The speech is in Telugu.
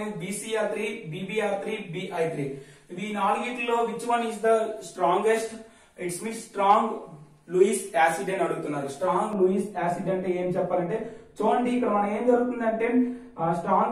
is BCl three BBr three BI three ఇవి నాలుగిట్లో which one is the strongest it's mean strong Lewis acid అని అడుగుతున్నారు స్ట్రాంగ్ లూయిస్ యాసిడ్ అంటే ఏం చెప్పాలంటే చూడండి ఇక్కడ మనం ఏం జరుగుతుందంటే స్ట్రాంగెస్ట్